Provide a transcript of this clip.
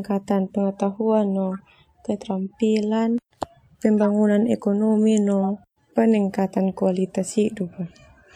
peningkatan pengetahuan no keterampilan boema pembangunan ekonomi no peningkatan kualitas hidup.